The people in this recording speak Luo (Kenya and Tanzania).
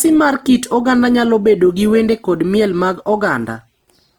mar kit oganda nyalo bedo gi wende kod miel mag oganda.